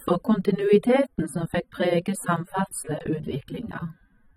difor kontinuiteten som fekk prege samferdsleutviklinga.